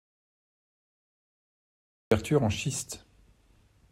couverture en schiste.